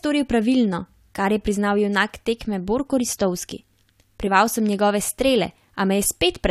storil pravilno, kar je priznal junak tekme Borko Ristovski: 'Preučeval sem njegove strele, a me je spet